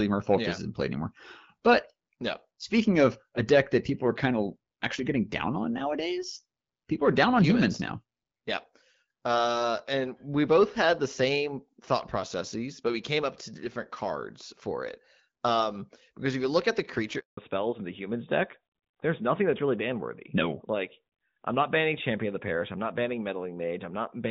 Merfolk yeah. isn't played anymore. But yeah, Speaking of a deck that people are kind of actually getting down on nowadays, people are down on humans, humans now. Yeah. Uh, and we both had the same thought processes, but we came up to different cards for it. Um, because if you look at the creature the spells in the humans deck, there's nothing that's really ban worthy. No. Like I'm not banning Champion of the Parish. I'm not banning Meddling Mage. I'm not